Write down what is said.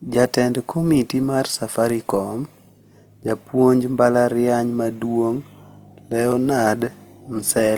Jatend Komiti mar Safaricom, Japuonj mbalariany maduong' Leonard Mselle